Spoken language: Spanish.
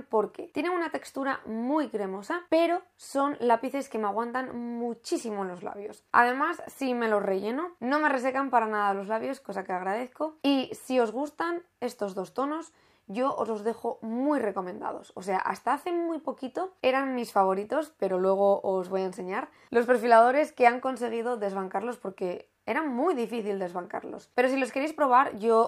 porque tienen una textura muy cremosa, pero son lápices que me aguantan muchísimo en los labios. Además, si me los relleno, no me resecan para nada los labios, cosa que agradezco. Y si os gustan estos dos tonos, yo os los dejo muy recomendados. O sea, hasta hace muy poquito eran mis favoritos, pero luego os voy a enseñar los perfiladores que han conseguido desbancarlos porque era muy difícil desbancarlos. Pero si los queréis probar, yo